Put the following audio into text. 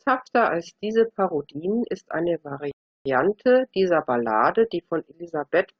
Ernsthafter als diese Parodien ist eine Variante dieser Ballade, die von Elizabeth